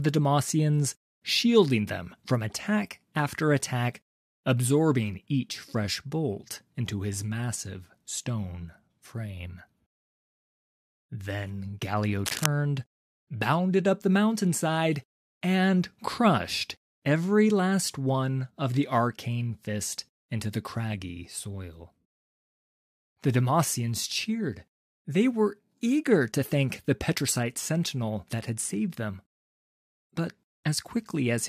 the Demacians, shielding them from attack after attack, absorbing each fresh bolt into his massive stone frame. Then Galio turned, bounded up the mountainside, and crushed every last one of the arcane fist into the craggy soil. The Demacians cheered. They were eager to thank the Petricite sentinel that had saved them. But as quickly as